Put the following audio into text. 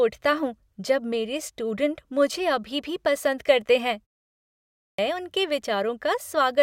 उठता हूँ जब मेरे स्टूडेंट मुझे अभी भी पसंद करते हैं, मैं उनके विचारों का स्वागत